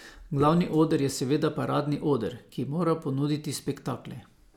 Glavni oder je seveda paradni oder, ki mora ponuditi spektakle.